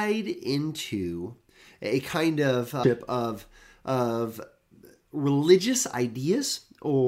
into a kind of uh, of of religious ideas